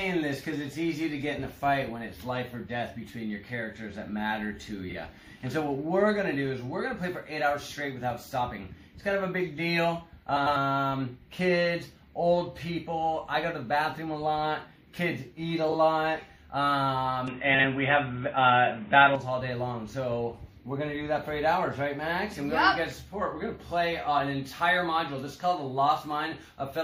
this because it's easy to get in a fight when it's life or death between your characters that matter to you. And so what we're going to do is we're going to play for eight hours straight without stopping. It's kind of a big deal. Um, kids, old people, I go to the bathroom a lot. Kids eat a lot. Um, and we have uh, battles all day long. So we're going to do that for eight hours, right, Max? And we're yep. going to get support. We're going to play an entire module. This is called The Lost Mine of